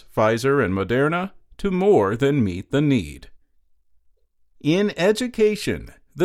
Pfizer and Moderna, to more than meet the need. In education, the